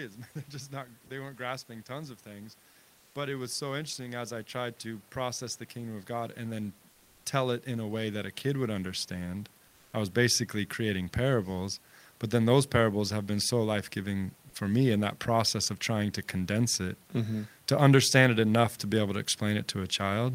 they're just not they weren't grasping tons of things. But it was so interesting as I tried to process the kingdom of God and then tell it in a way that a kid would understand. I was basically creating parables, but then those parables have been so life giving for me in that process of trying to condense it mm-hmm. to understand it enough to be able to explain it to a child